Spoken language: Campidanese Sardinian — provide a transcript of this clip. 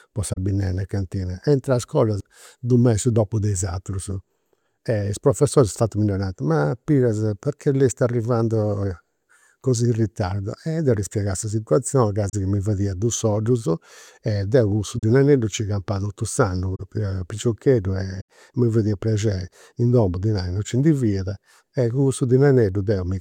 po sa binnenna in cantina. E intrà a iscola dus mesis dopu de is aterus. Is professoris infati mi narant, ma Piras perchè lei sta arrivando così in ritardo, e deu ddi spiegà sa situazioni, gasi chi mi fadia dus soddus e deu cun cussu dinareddu nci campà totu s'annu, poita ca piciocheddu e mi fadia prexeri. In domu dinai non nci ndi fiat e cussu dinareddu deu mi